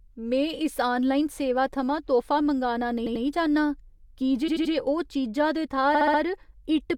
में इस आनलाइन सेवा थमां तोह्फा मंगाना नेईं चाह्न्नां की जे ओह् चीजा दे थाह्‌र इट्ट